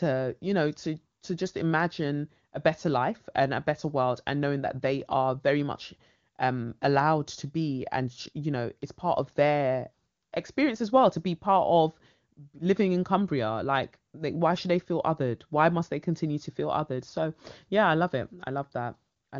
to you know to to just imagine a better life and a better world and knowing that they are very much um, allowed to be, and you know, it's part of their experience as well to be part of living in Cumbria. Like, they, why should they feel othered? Why must they continue to feel othered? So, yeah, I love it. I love that. I